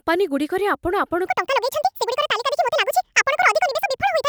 କମ୍ପାନୀଗୁଡ଼ିକରେ ଆପଣ ଆପଣଙ୍କ ଟଙ୍କା ଲଗେଇଛନ୍ତି, ସେଗୁଡ଼ିକର ତାଲିକାଦେଖି ମୋତେ ଲାଗୁଛି, ଆପଣଙ୍କର ଅଧିକ ନିବେଶ ବିଫଳ